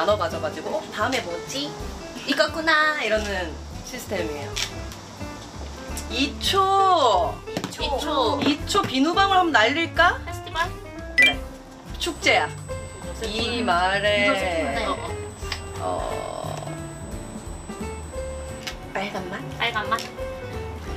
나눠 가져가지고 어, 다음에 뭐지? 이거구나 이러는 시스템이에요 2초 2초 2초 비누방울 한번 날릴까? 페스티벌? 그래 축제야 이 말에 어, 하나?